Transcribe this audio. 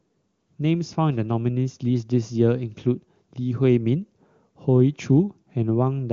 names found in the nominees' list this year include Lee Huei Min Hoey Choo and Wang